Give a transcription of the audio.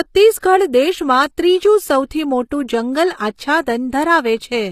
છત્તીસગઢ દેશમાં ત્રીજું સૌથી મોટું જંગલ આચ્છાદન ધરાવે છે.